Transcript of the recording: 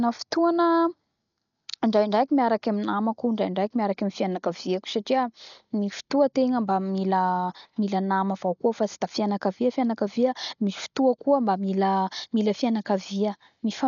fotona ndaindraiky miaraky namako ndraindraiky miaraky amy fianakaviako satria misy fotoa tegna mba mila nama avao koa fa tsy da fianakavia fianakavia avao koa misy fotoa koa mba mila mila fianakavia